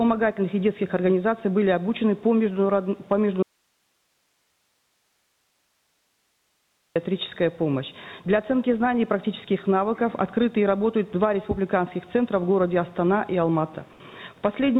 родовспомогательных и детских организаций были обучены по, международ... по международным педиатрическая помощь. Для оценки знаний и практических навыков открыты и работают два республиканских центра в городе Астана и Алмата. В последние